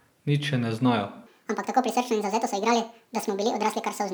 Nič še ne znajo, ampak tako prisrčno in zavzeto so igrali, da smo bili odrasli kar solzni.